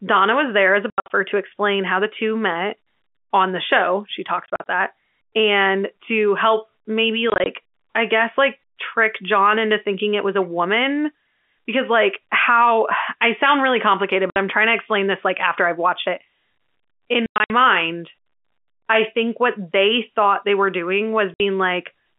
Donna was there as a buffer to explain how the two met on the show. She talks about that and to help maybe like I guess like trick John into thinking it was a woman because like how I sound really complicated, I'm trying to explain this like after I've watched it. In my mind, I think what they thought they were doing was being like,